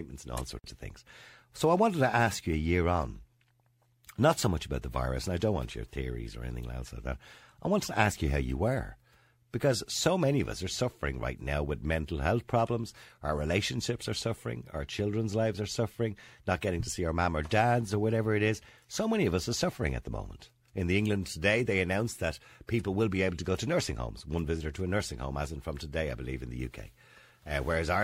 appointments and all sorts of things. So I wanted to ask you a year on, not so much about the virus, and I don't want your theories or anything else like that. I wanted to ask you how you were because so many of us are suffering right now with mental health problems. Our relationships are suffering. Our children's lives are suffering. Not getting to see our mum or dads or whatever it is. So many of us are suffering at the moment. In the England today, they announced that people will be able to go to nursing homes. One visitor to a nursing home, as in from today, I believe, in the UK. Uh, whereas